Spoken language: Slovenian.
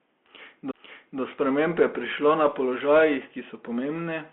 Do sprememb je prišlo na položajih, ki so pomembni.